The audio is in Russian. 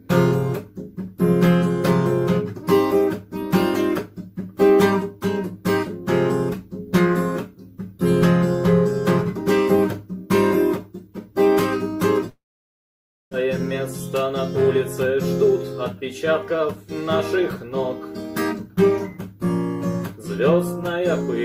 Теплое место на улице ждут отпечатков наших ног – звездная